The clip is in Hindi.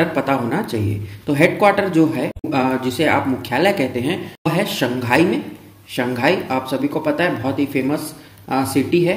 पता होना चाहिए तो हेड क्वार्टर जो है जिसे आप मुख्यालय कहते हैं है शंघाई में शंघाई आप सभी को पता है बहुत ही फेमस सिटी है